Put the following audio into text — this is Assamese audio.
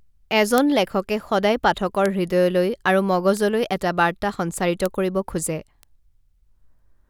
এজন লেখকে সদায় পাঠকৰ হৃদয়লৈ আৰু মগজলৈ এটা বাৰ্তা সঞ্চাৰিত কৰিব খোজে